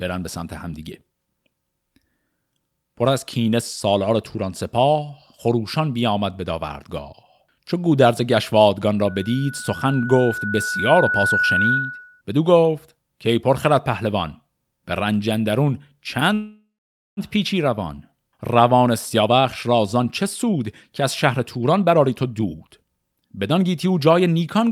برن به سمت همدیگه پر از کینه سالار توران سپاه خروشان بیامد به داوردگاه چو گودرز گشوادگان را بدید سخن گفت بسیار و پاسخ شنید بدو گفت که ای پرخرد پهلوان به رنجندرون چند پیچی روان روان سیاوخش رازان چه سود که از شهر توران براری تو دود بدان گیتی او جای نیکان